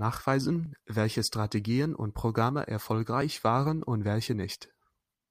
nachweisen, welche Strategien und Programme erfolgreich waren und welche nicht.